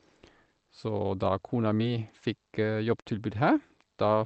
Så da kona mi fikk jobbtilbud her, da